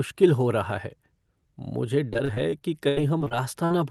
मुश्किल हो रहा है। मुझे डर है कि कहीं हम रास्ता ना